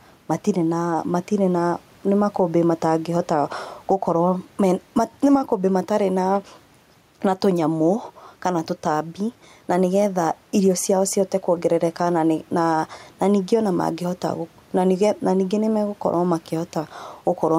matirĩ na, matirĩ na nĩ makũmbĩ matangĩhota gũkorwo me nĩ makũmbĩ matarĩ na na tũnyamũ kana tũtambi na nĩgetha irio ciao cihote kũongerereka nanĩ na ningĩ ona mangĩhota gũ nanĩ naningĩ nĩmagũkorwo makĩhota gũkorwo